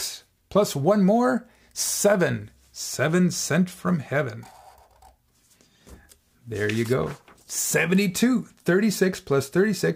Plus one more, 7. 7 sent from heaven. There you go. 72. 36 plus 36